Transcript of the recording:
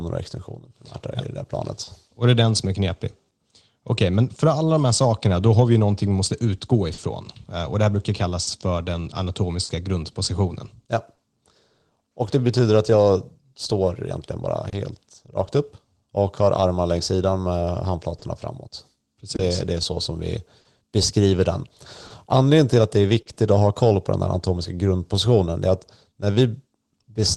och extensioner på ja. i det planet. Och det är den som är knepig. Okej, men för alla de här sakerna, då har vi någonting vi måste utgå ifrån. Eh, och det här brukar kallas för den anatomiska grundpositionen. Ja. Och det betyder att jag står egentligen bara helt rakt upp och har armar längs sidan med handflatorna framåt. Precis. Det, det är så som vi beskriver den. Anledningen till att det är viktigt att ha koll på den här anatomiska grundpositionen är att när vi